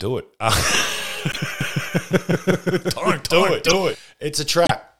do it. don't do it. It's a trap.